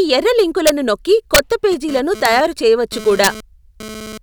ఎర్ర లింకులను నొక్కి కొత్త పేజీలను తయారు చెయ్యవచ్చు కూడా.